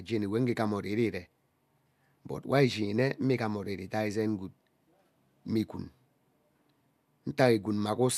jeni we ngee igham oriri iree but we ari idei ezen gwood mme igwin ntak igwin mmaghe